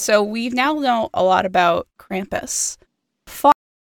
So, we have now know a lot about Krampus. Fox,